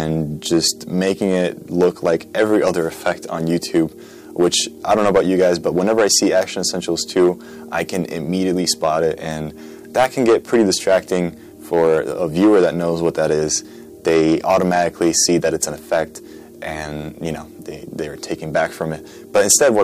and just making it look like every other effect on YouTube, which I don't know about you guys, but whenever I see Action Essentials 2, I can immediately spot it, and that can get pretty distracting for a viewer that knows what that is. They automatically see that it's an effect, and you know they, they're taken back from it. But instead what